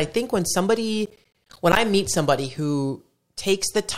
I think when somebody, when I meet somebody who takes the